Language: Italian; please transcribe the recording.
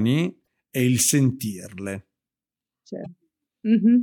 e il sentirle. Certo. Mm-hmm.